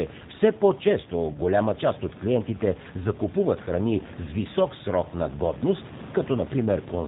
все по-често голяма част от клиентите закупуват храни с висок срок на годност, като например